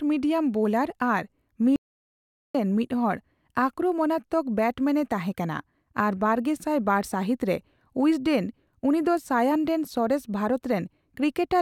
medium bowler ᱟᱨ ᱢᱤᱰᱤᱭᱟᱢᱼᱚᱨᱰᱟᱨᱮᱱ ᱢᱤᱫᱦᱚᱲ ᱟᱠᱨᱢᱚᱱᱟᱛᱢᱚᱠ ᱵᱮᱴᱢᱮᱱᱮ ᱛᱟᱦᱮᱸᱠᱟᱱᱟ, ᱟᱨ ᱵᱟᱨᱜᱮᱥᱟᱭ ᱵᱟᱨ ᱥᱟᱦᱤᱛᱨᱮ ᱩᱭᱡᱰᱮᱱ ᱩᱱᱤ ᱫᱚ ᱥᱟᱭᱟᱱ ᱨᱮᱱ ᱥᱚᱨᱮᱥ ᱵᱷᱟᱨᱚᱛᱨᱮᱱ ᱠᱨᱤᱠᱮᱴᱟᱨ